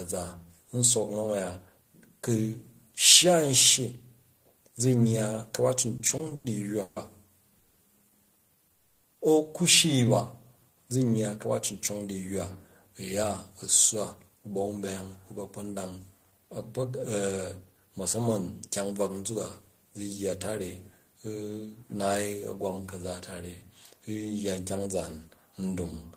ka̱za nsook nom a̱ya ku shya n shyi zu nyya ka̱bacuncong du̱yywa an ku shii ba zan yya ku̱ba cancong du̱yywa u̱ ya u̱ swa ba̱ ba̱wumbayang bu̱ ba̱kpa̱nang, a̱kpak masaman kyang nbsak zruk azu yya tare u̱ naai a̱gwam ka̱za tare u yya nkyang nzaan ndung